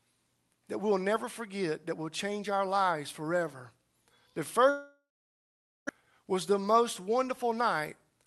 that we'll never forget, that will change our lives forever. The first was the most wonderful night